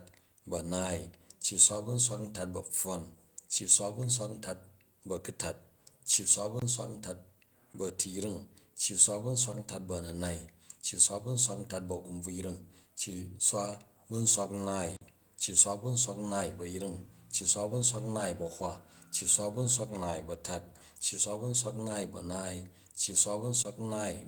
bu a̱naai, cyi swa bu nswak ntat bu a̱pfwon, cyi swa bu nswak ntat bu a̱kutat, cyi swa bu nswak ntat bu a̱tiyring, cyi swa bu nswak ntat bu a̱ninai, cyi swa bu nswak ntat bu akumbrubyring, cyi swa bu nswak naai. Cyi swa bu nswa naai bu a̱yring, cyi swa bu nswak naai bu a̱hwa, cyi swa bu nswak naai bu a̱tat, cyi swa bu nswak naai bu a̱naanai, cyi swa bu nswak naai